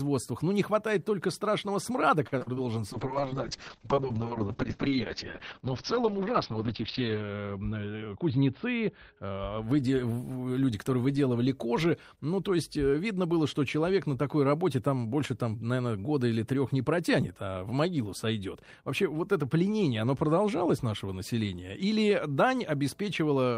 производствах. Ну, не хватает только страшного смрада, который должен сопровождать подобного рода предприятия. Но в целом ужасно. Вот эти все э, кузнецы, а, люди, которые выделывали кожи. Ну, то есть э, видно было, что человек на такой работе там больше, там, наверное, года или трех не протянет, а в могилу сойдет. Вообще, вот это пленение, оно продолжалось нашего населения? Или дань обеспечивала,